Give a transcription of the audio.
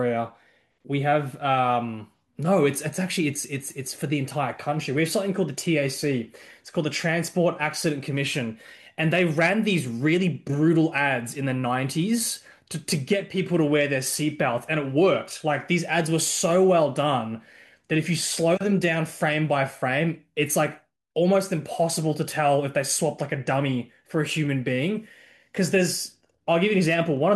we have um no, it's it's actually it's it's it's for the entire country. We have something called the TAC. It's called the Transport Accident Commission, and they ran these really brutal ads in the 90s to to get people to wear their seatbelts, and it worked. Like these ads were so well done that if you slow them down frame by frame, it's like almost impossible to tell if they swapped like a dummy for a human being. Because there's, I'll give you an example. One of